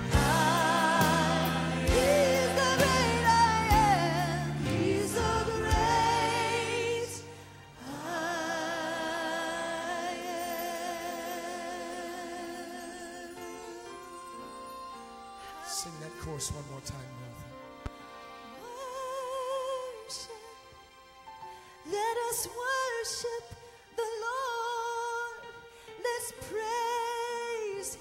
Sing that chorus one more time, Martha. Worship. Let us worship the Lord. Let's praise